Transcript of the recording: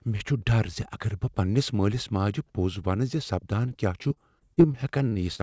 مےٚ چھ ڈر ز اگر بہٕ پننس مٲلس ماجہ پوٚز ونہٕ ز سپدان کیا چھ، تم ہیکن نہٕ یہ